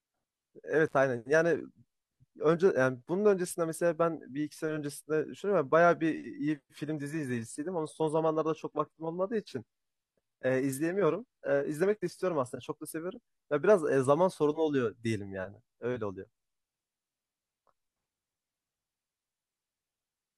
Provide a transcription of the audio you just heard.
evet aynen. Yani önce yani bunun öncesinde mesela ben bir iki sene öncesinde düşünüyorum. ya, Bayağı bir iyi film dizi izleyicisiydim. Ama son zamanlarda çok vaktim olmadığı için e, izleyemiyorum. E, izlemek de istiyorum aslında. Çok da seviyorum. Ya biraz e, zaman sorunu oluyor diyelim yani. Öyle oluyor.